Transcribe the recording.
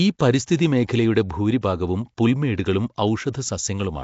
ഈ പരിസ്ഥിതിമേഖലയുടെ ഭൂരിഭാഗവും പുൽമേടുകളും ഔഷധസസ്യങ്ങളുമാണ്.